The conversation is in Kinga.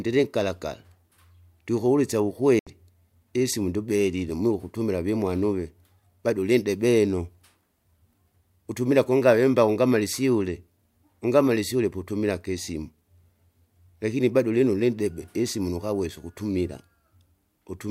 ndilinkala, ndiukulisya wukweli, isimu ndubelile mulu ukutumila vimwana uve, bado ulinndebeno. Utumile kungae imbawu ngamala isyule, ungala isyule poutumilake isimu. Lakini bado ulino ulindebe isimu nukawesa ukutumila,